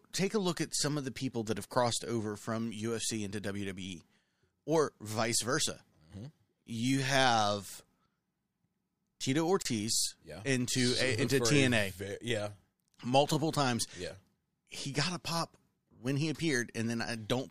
take a look at some of the people that have crossed over from UFC into WWE, or vice versa. Mm-hmm. You have Tito Ortiz yeah. into eh, a, into TNA. A, yeah, multiple times. Yeah. He got a pop when he appeared, and then I don't